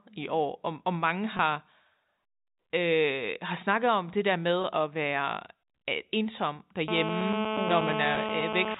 i år, og, og mange har, øh, har snakket om det der med at være ensom derhjemme, mm. når man er væk fra